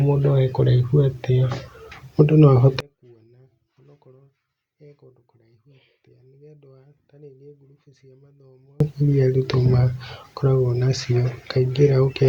mũndũ arĩ kũraihu atĩa mũndũ no ahote kuona ũnakorwo e kũndũ kũraihu atĩa. Nĩ ũndũ wa tarĩngĩ ngurubu cia mathomo iria arutwo makoragwo nacio ũkaingĩra